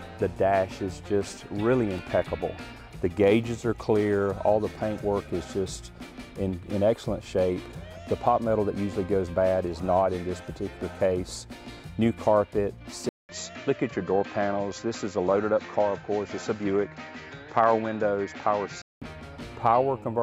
the dash is just really impeccable. The gauges are clear, all the paintwork is just in, in excellent shape. The pot metal that usually goes bad is not in this particular case. New carpet, seats, look at your door panels. This is a loaded up car, of course, it's a Buick. Power windows, power seat, power convertible